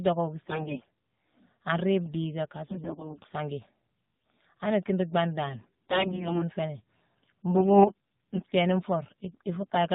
dhocka sangi an riibe diiké. An riibe diiké ka sa dhocké wuu sangi. Han kine nruu bhangh dan, tangne diiké ghune nféé mbhuughune nsééne nfur, ifu kaye